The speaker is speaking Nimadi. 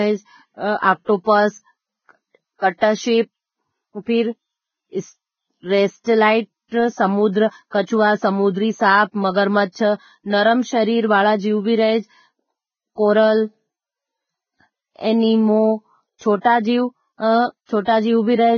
हैं। अक्टोपस, कटा शेप, समुद्र, कच्वा, समुद्री, साप, मगर मच्च, नरम शरीर वाला जीव भी रहे हैं कोरल, एनीमो, छोटा जीव भी रहे